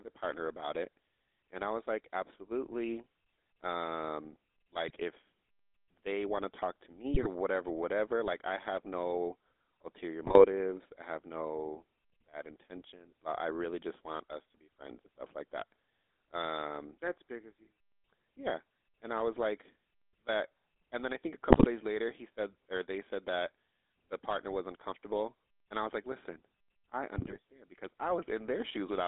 their partner about it. And I was like, absolutely. Um, like if they want to talk to me or whatever, whatever, like I have no ulterior motives. I have no bad intentions. I really just want us to be friends and stuff like that. Um, That's big of you. Yeah. And I was like, that. And then I think a couple days later, he said, or they said that the partner was uncomfortable. And I was like, listen, I understand because I was in their shoes when I